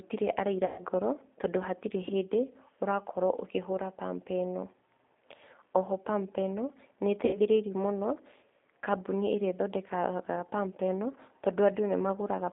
gũtirĩ araira ngoro, tondũ hatirĩ hĩndĩ ũrakorwo ũkĩhũra pamper ĩno. Oho pamper ĩno nĩ ĩteithĩrĩirie mũno kambuni ĩrĩa ĩthondekaga pamper ĩno, tondũ andũ nĩ magũraga